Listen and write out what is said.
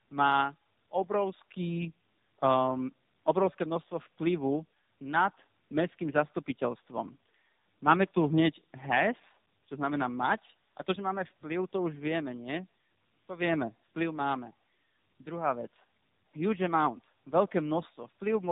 má obrovský, um, obrovské množstvo vplyvu nad mestským zastupiteľstvom. Máme tu hneď HES, čo znamená mať, a to, že máme vplyv, to už vieme, nie? To vieme, vplyv máme. Druhá vec, huge amount, veľké množstvo. Vplyv